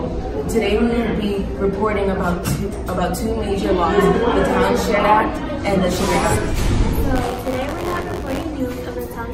Angel. Today we will be reporting about two, about two major laws, the Townshend Act and the Sugar Act. So today we have reporting news of the